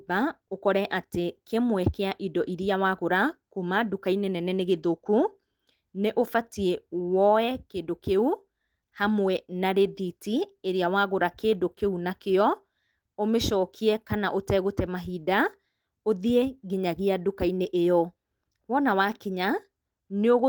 ũkore atĩ kĩmwe kĩa indo irĩa wagũra kuuma nduka-inĩ nene nĩ gĩthũku, nĩ ũbatiĩ woe kĩndu kĩu hamwe na rĩthiti iria wagũra kĩndũ kĩu nakio, ũmĩcokiĩ kana ũtegũte mahinda ũthiĩ nginya nduka-inĩ iyo. Wona wakinya nĩ